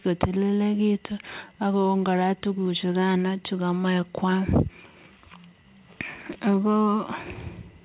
ako